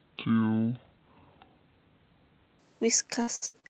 Whiskas and Kate Tokyo